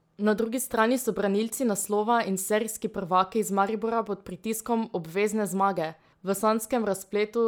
Na drugi strani so branilci naslova in serijski prvaki iz Maribora pod pritiskom obvezne zmage, v sanjskem razpletu